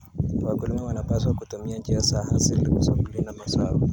Wakulima wanapaswa kutumia njia za asili za kulinda mazao.